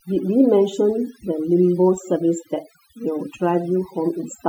did we mention the limbo service that will drive you home in